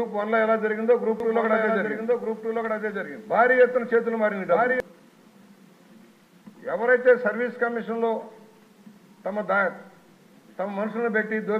group వన్లో ఎలా జరిగిందో గ్రూప్ టూలో కూడా అదే జరిగింది భారీ ఎత్తున చేతులు మారింది డబ్బులు ఎవరైతే సర్వీస్ కమిషన్లో తమ దా తమ మనుషులను పెట్టి